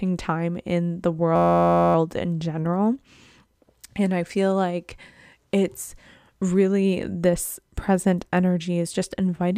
time in the world in general. And I feel like it's really this present energy is just inviting